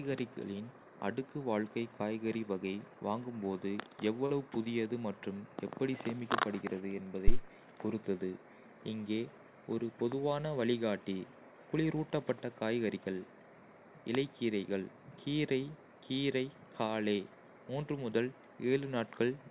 காய்கறிகளின் அடுக்கு வாழ்க்கை காய்கறி வகை, வாங்கும் போது எவ்வளவு புதியது மற்றும் எப்படி சேமிக்கப்படுகிறது என்பதைப் பொறுத்தது. இங்கே ஒரு பொதுவான வழிகாட்டி குளிரூட்டப்பட்ட காய்கறிகள்: இலை கீரைகள் (கீரை, கீரை, காலே நாட்கள்